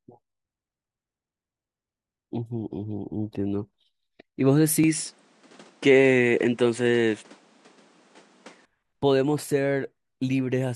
ujú, ujú, entiendo. Y vos decís que entonces podemos ser libres